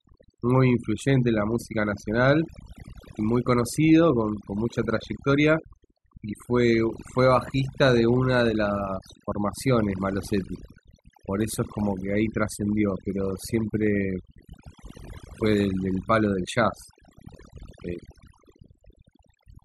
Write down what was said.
muy influyente en la música nacional y muy conocido, con, con mucha trayectoria, y fue, fue bajista de una de las formaciones, Malosetti. Por eso es como que ahí trascendió, pero siempre fue del, del palo del jazz, él.